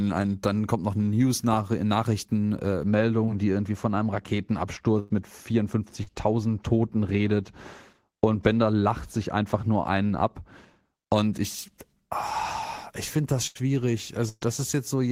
ein, dann kommt noch eine News-Nachrichtenmeldung, äh, die irgendwie von einem Raketenabsturz mit 54.000 Toten redet. Und Bender lacht sich einfach nur einen ab. Und ich, ah, ich finde das schwierig. Also, das ist jetzt so, je,